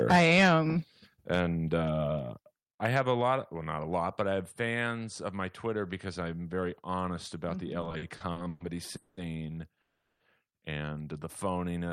I am. And uh, I have a lot, of, well, not a lot, but I have fans of my Twitter because I'm very honest about mm-hmm. the LA comedy scene and the phoniness